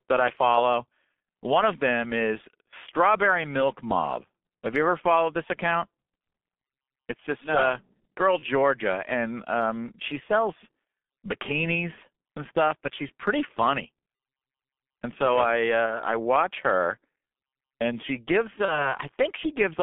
that I follow. One of them is Strawberry Milk Mob. Have you ever followed this account? It's this no. uh, girl Georgia, and um, she sells bikinis and stuff, but she's pretty funny. And so okay. I uh, I watch her, and she gives I think she gives